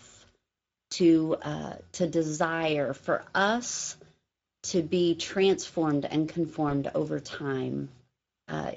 to uh, to desire for us to be transformed and conformed over time uh,